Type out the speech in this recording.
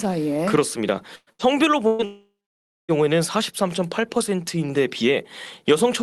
사이에. 그렇습니다. 성별로 보면 경우에는 43.8%인데 비해 여성